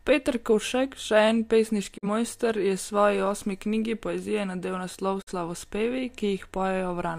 Peter Kolšek, še en pesniški mojster, je svoji osmi knjigi poezije nadel naslov Slavospevi, ki jih pojejo